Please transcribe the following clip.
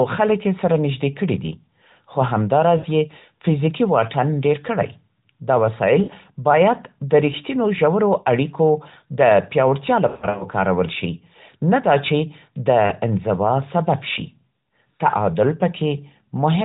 خلک یې سره نږدې کړي دي. خو همداراز یې فزیکي واټن ډېر کړی. دا وسایل باید د رښتینو، ژورو اړیکو د پیاوړتیا لپاره وکارول شي، نه دا چې د انزوا سبب شي. تعادل پکې مهم